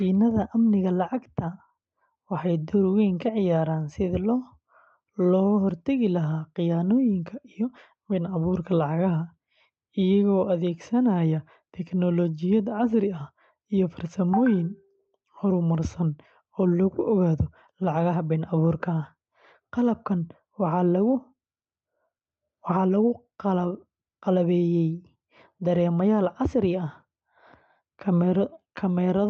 Mashiinnada amniga lacagta waxay door weyn ka ciyaaraan sidii loo hortagi lahaa khiyaanooyinka iyo been-abuurka lacagaha, iyagoo adeegsanaya tignoolajiyad casri ah iyo farsamooyin horumarsan oo lagu ogaado lacagaha been-abuurka ah. Qalabkan waxaa lagu qalabeeyay dareemayaal casri ah, kamarado